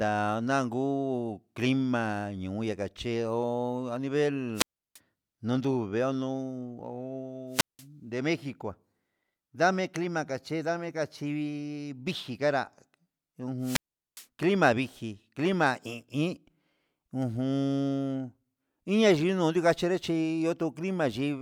kuenda, nanguu clima ndinakeche nguu ven nonduu veono'onde ho de mexico, ndame clima kache ndame kachinri clima viji janra ujun clima vingui clima hi i ujun iña yunuu ndikachere chi otu clima yí